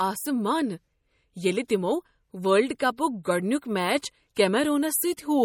اسمانہٕ ییٚلہ تمو ورلڈ کپک گۄڈنیک میچ کیمرونس سۭتۍ